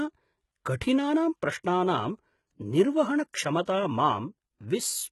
कठिनानां प्रश्नानां निर्वहणक्षमता मां